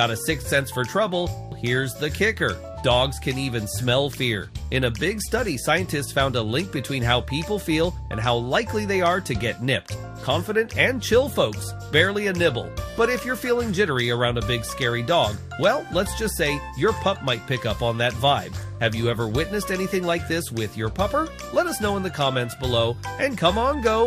got a sixth sense for trouble. Here's the kicker Dogs can even smell fear. In a big study, scientists found a link between how people feel and how likely they are to get nipped. Confident and chill folks, barely a nibble. But if you're feeling jittery around a big scary dog, well, let's just say your pup might pick up on that vibe. Have you ever witnessed anything like this with your pupper? Let us know in the comments below. And come on, go